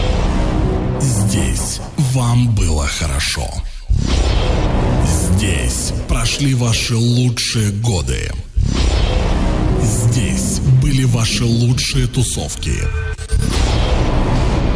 Здесь вам было хорошо прошли ваши лучшие годы. Здесь были ваши лучшие тусовки.